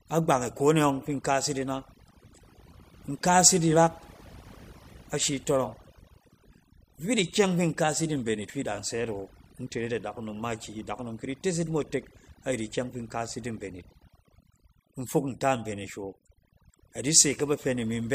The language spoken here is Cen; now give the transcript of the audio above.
Agbang ikone ɔng fin kaas yit ina, in kaas yit irak ashi tɔrɔng. vit ikyɛng fin kaas yit ni mben yit fi de in sɛt awo. in teret adakunom makiyi, adakunom kidi tes yi mo itek ayit ikyɛng fi in kaas yit ni mben yit. in fok nta mben e hywɛ wo. Adise kɛ ba fɛ ni mi in bɛ